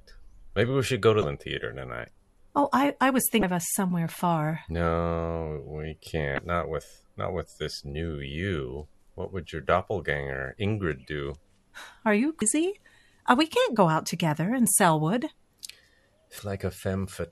Maybe we should go to Moreland Theater tonight. Oh, I, I was thinking drive us somewhere far. No, we can't. Not with not with this new you. What would your doppelganger Ingrid do? Are you crazy? Uh, we can't go out together in Sellwood. like a femme